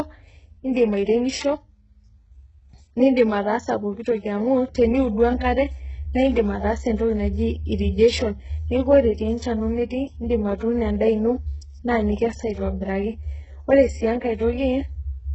indim airemisho nindim ataasa pooki toki amu teniudu enkare naa indiim ataa entoki naji irrigation ore etii enchan ometii indiim atuuno endaa ino naa nilo aikes aitobiraki ore sii enkae toki